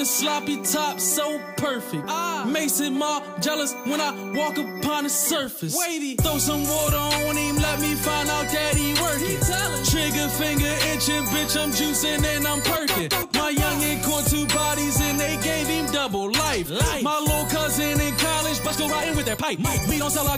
the sloppy top, so perfect. Mason ah. Ma, jealous when I walk upon the surface. Wavy, Throw some water on him, let me find out that he working. Trigger finger itching, bitch, I'm juicing and I'm perking. My youngin' caught two bodies and they gave him double life. My little cousin in college, but still riding with Mike. Mike. We don't sell our